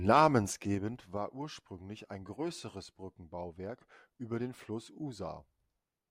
Namensgebend war ursprünglich ein größeres Brückenbauwerk über den Fluss Usa.